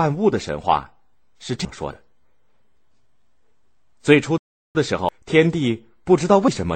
万物的神话，是这说的：最初的时候，天地不知道为什么